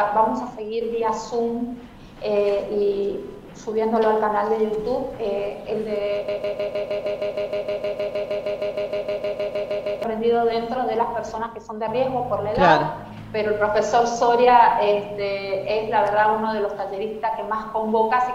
vamos a seguir vía Zoom eh, y subiéndolo al canal de YouTube, eh, el, de, comprendido dentro de las personas que son de riesgo por la edad. Claro. Pero el profesor Soria este, es la verdad uno de los talleristas que más convoca, así